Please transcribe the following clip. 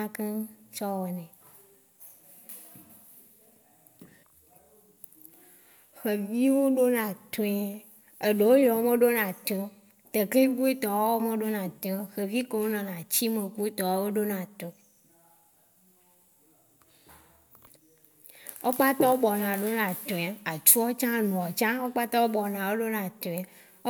ke tso wɔnɛ. Xevi wo ɖo na atɔe, eɖeo le me o me ɖo na atɔeo. Tɛkli guigoe tɔ wa o me ɖo na atɔeo. Xevi ke wo nɔ na atsi me kpo etɔa o ɖo na atɔe. O kpata o gbɔna ɖo na atɔea, atsuo tsã, nuɔ tsã o kpata o gbɔ na ɖo na atɔe. Wa